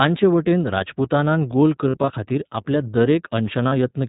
तांचेवटेन राजपुतानान गोल करपा खातीर आपल्या दरेक अंशना यत्न